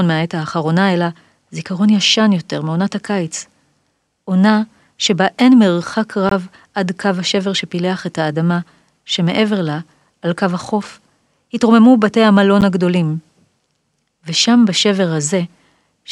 מהעת האחרונה, אלא זיכרון ישן יותר, מעונת הקיץ. עונה שבה אין מרחק רב עד קו השבר שפילח את האדמה, שמעבר לה, על קו החוף, התרוממו בתי המלון הגדולים. ושם בשבר הזה,